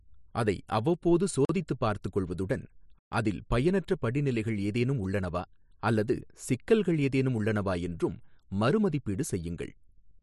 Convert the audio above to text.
அதை அவ்வப்போது சோதித்துப் பார்த்துக்கொள்வதுடன் அதில் பயனற்ற படிநிலைகள் ஏதேனும் உள்ளனவா அல்லது சிக்கல்கள் ஏதேனும் உள்ளனவா என்றும் மறு மதிப்பீடு செய்யுங்கள்.